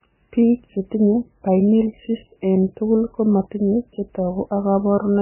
Biik chetinye pineal cysts eng' tugul komatinye chetogu ak kaborunoik